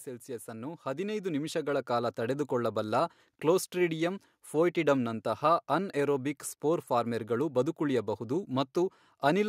Celsius ಅನ್ನು ಹದಿನೈದು ನಿಮಿಷಗಳ ಕಾಲ ತಡೆದುಕೊಳ್ಳಬಲ್ಲ ಕ್ಲೋಸ್ಟ್ರಿಡಿಯಮ್ ಫೊಯ್ಟಿಡಮ್ ನಂತಹ ಅನ್ಏರೊಬಿಕ್ ಸ್ಪೋರ್ ಫಾರ್ಮೆರ್ ಗಳು ಬದುಕುಳಿಯಬಹುದು ಮತ್ತು ಅನಿಲ